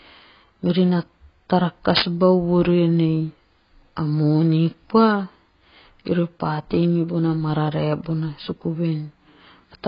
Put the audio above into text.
Miori na tarakas bau vorienei moni koa are pa tei mibona mararae bona. suku voen a